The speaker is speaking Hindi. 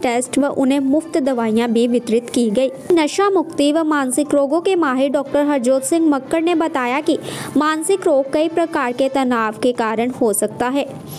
टेस्ट व उन्हें मुफ्त दवाइयां भी वितरित की गई नशा मुक्ति व मानसिक रोगों के माहिर डॉक्टर हरजोत सिंह मक्कड़ ने बताया कि मानसिक रोग कई प्रकार के तनाव के कारण हो सकता है